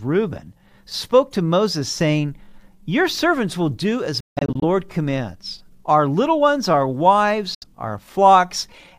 Reuben spoke to Moses, saying, Your servants will do as my Lord commands. Our little ones, our wives, our flocks,